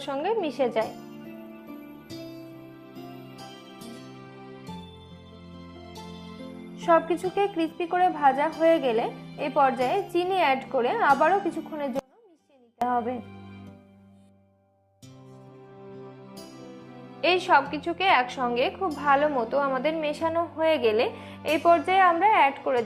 সঙ্গে মিশে যায় সব কিছুকে ক্রিস্পি করে ভাজা হয়ে গেলে এ পর্যায়ে চিনি অ্যাড করে আবারও কিছুক্ষণের হবে এই সব কিছুকে একসঙ্গে খুব ভালো মতো আমাদের মেশানো হয়ে গেলে এই পর্যায়ে আমরা অ্যাড করে